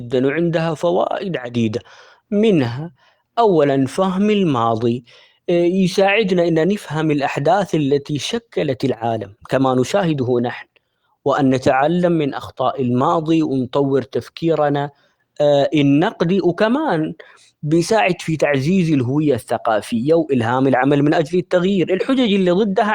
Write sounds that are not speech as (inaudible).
جدًا وعندها فوائد عديدة منها أولًا فهم الماضي (hesitation) يساعدنا إن نفهم الأحداث التي شكلت العالم كما نشاهده نحن وأن نتعلم من أخطاء الماضي ونطور تفكيرنا (hesitation) النقدي، وكمان بيساعد في تعزيز الهوية الثقافية ،وإلهام العمل من أجل التغيير، الحجج اللي ضده